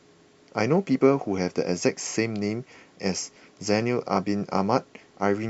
I know people who have the exact name as Zainal Abidin Ahmad Irene